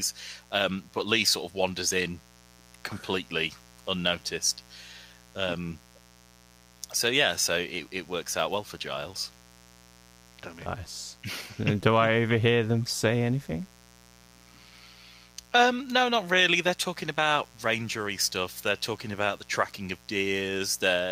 Um, but Lee sort of wanders in completely unnoticed. Um, so yeah, so it, it works out well for Giles. Damn it. Nice. Do I overhear them say anything? Um, no, not really. They're talking about rangery stuff. They're talking about the tracking of deers. They're